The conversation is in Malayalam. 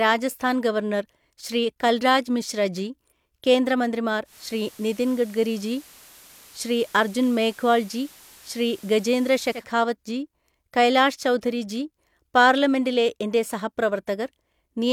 രാജസ്ഥാൻ ഗവർണർ ശ്രീ കൽരാജ് മിശ്ര ജി, കേന്ദ്ര മന്ത്രിമാർ, ശ്രീ നിതിൻ ഗഡ്കരി ജി, ശ്രീ അർജുൻ മേഘ്വാൾ ജി, ശ്രീ ഗജേന്ദ്ര ഷെഖാവത് ജി, കൈലാഷ് ചൗധരി ജി, പാർലമെന്റിലെ എന്റെ സഹപ്രവർത്തകർ,